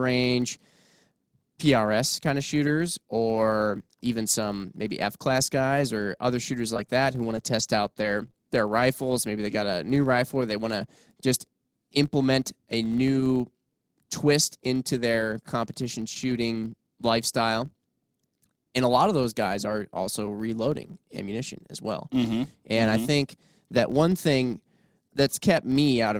range PRS kind of shooters or even some maybe F class guys or other shooters like that who want to test out their their rifles. Maybe they got a new rifle or they want to just implement a new twist into their competition shooting lifestyle. And a lot of those guys are also reloading ammunition as well. Mm-hmm. And mm-hmm. I think that one thing that's kept me out